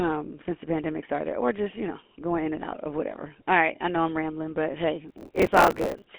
um, since the pandemic started, or just, you know, going in and out of whatever. All right, I know I'm rambling, but hey, it's all good.